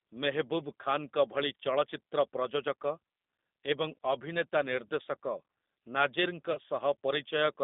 ମେହବୁବ୍ ଖାନ୍‌ଙ୍କ ଭଳି ଚଳଚ୍ଚିତ୍ର ପ୍ରଯୋଜକ ଏବଂ ଅଭିନେତା ନିର୍ଦ୍ଦେଶକ ନାଜିର୍‌ଙ୍କ ସହ ପରିଚୟ